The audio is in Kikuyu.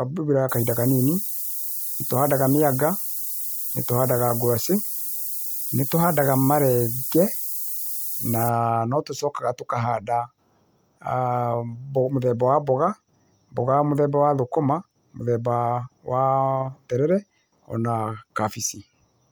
mbura ya kahinda kanini. Nĩ tũhandaga mĩanga, nĩ tũhandaga ngwacĩ, nĩtũhandaga marenge, na no tũcokaga tũkahanda mũthemba wa mboga, mboga mũthemba wa thũkũma, mũthemba wa, wa terere, o na kabici.